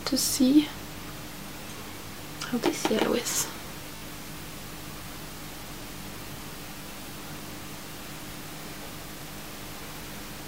to see how this yellow is.